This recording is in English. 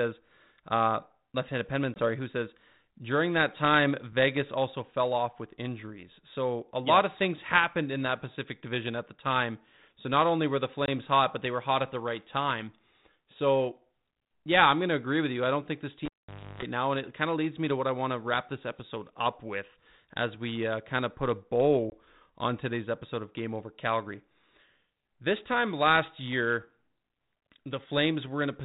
says, uh, left-handed penman, sorry, who says during that time, Vegas also fell off with injuries. So a lot yes. of things happened in that Pacific Division at the time. So not only were the Flames hot, but they were hot at the right time. So yeah, I'm going to agree with you. I don't think this team right now. And it kind of leads me to what I want to wrap this episode up with as we uh, kind of put a bow on today's episode of Game Over Calgary. This time last year, the Flames were in a